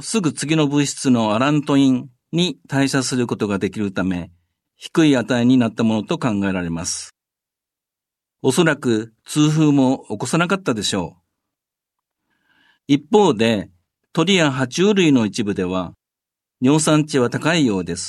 すぐ次の物質のアラントインに代謝することができるため、低い値になったものと考えられます。おそらく痛風も起こさなかったでしょう。一方で、鳥や爬虫類の一部では、尿酸値は高いようで